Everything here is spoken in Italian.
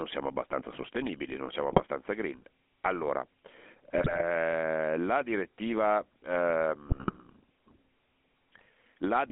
siamo abbastanza sostenibili, non siamo abbastanza green. Allora, eh, la direttiva... Ehm, la